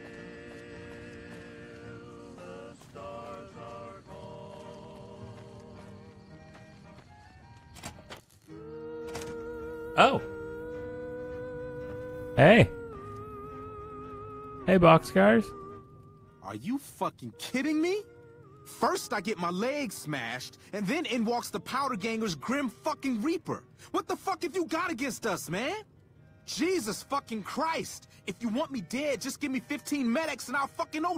Oh. Hey. Hey, boxcars. Are you fucking kidding me? First, I get my legs smashed, and then in walks the Powder Ganger's grim fucking Reaper. What the fuck have you got against us, man? Jesus fucking Christ! If you want me dead, just give me 15 Med-X and I'll fucking OD